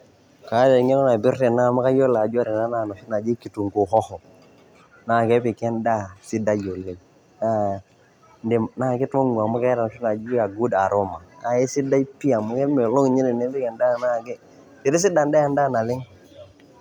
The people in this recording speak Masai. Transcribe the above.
Kaata eng'eno naipirta ena amu kayiolo ajo ore ena naa enoshi naji kitunguu hoho naake epiki endaa sidai oleng'. Naa indim anaake itong'ua mau keeta entoki naji a good aroma naake sidai piii amu kemelok nye enipik endaa naake kitisidan endaa naleng'.